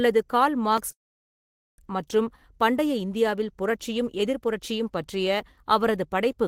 அல்லது Karl Marx மற்றும் "பண்டைய இந்தியாவில் புரட்சியும் எதிர்ப்புரட்சியும்" பற்றிய அவரது படைப்புகள்